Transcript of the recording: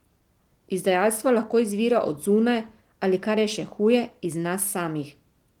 Izdajstvo lahko izvira od zunaj ali, kar je še huje, iz nas samih.